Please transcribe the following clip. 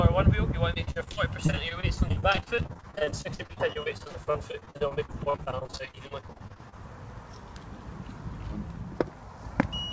one wheel, you want to make sure 40% of your weight's on your back foot and 60% of your weight's on the front foot, as it will make the board balance out evenly.